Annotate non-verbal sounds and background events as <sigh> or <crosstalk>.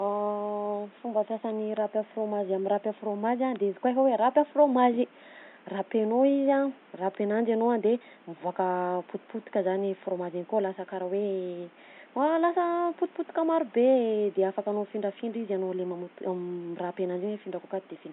Fomba fiasan'ny rapy à frômazy am'rapy à frômazy a de izy koa efa hoe rapy à frômazy, rapenao izy a, mirapy ananjy anao a de mivoaka potipotika zany frômazy igny kao lasa karaha hoe <hesitation> lasa potipotika marobe, de afakanao afindrafindra izy anao le mamot- <hesitation> mirapy ananjy igny hoe afindrako akato de